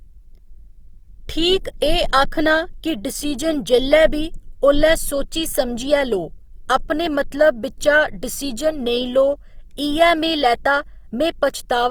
ठीक एह् आक्खना की डिसीजन जेल्लै बी ओल्लै सोची समझियै लो अपने मतलब बिच्चा डिसीजन नेईं लो इ'यै में लैता में पच्छतावा